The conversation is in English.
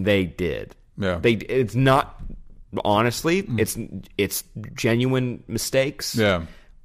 they did. Yeah. They. It's not honestly. Mm. It's it's genuine mistakes. Yeah